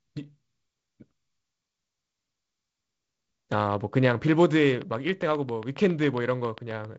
아, 뭐 그냥 빌보드에 막 1등하고 뭐 위켄드 뭐 이런 거 그냥